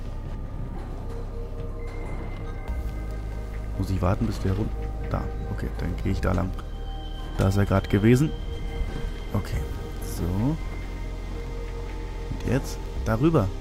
Muss ich warten, bis der runter... Da, okay, dann gehe ich da lang. Da ist er gerade gewesen. Okay, so. Und jetzt? Darüber.